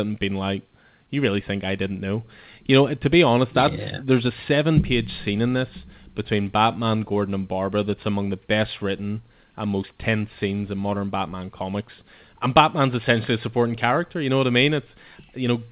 and been like, you really think I didn't know? You know, to be honest, that's yeah. there's a seven page scene in this between Batman, Gordon, and Barbara that's among the best written and most tense scenes in modern Batman comics. And Batman's essentially a supporting character, you know what I mean? It's you know,